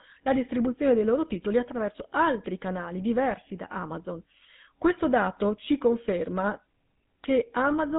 la distribuzione dei loro titoli attraverso altri canali diversi da Amazon. Questo dato ci conferma che Amazon